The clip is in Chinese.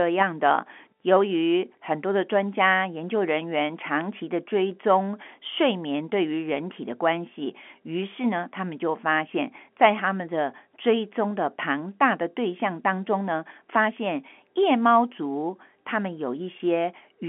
样的。由于很多的专家研究人员长期的追踪睡眠对于人体的关系，于是呢，他们就发现，在他们的追踪的庞大的对象当中呢，发现夜猫族他们有一些